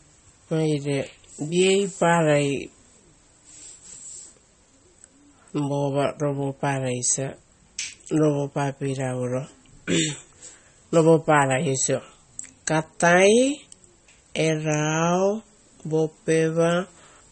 Oire vieiparai vova roparai osa rovopapeira auero vieiara: rovoparai oisio, katai erao vopeva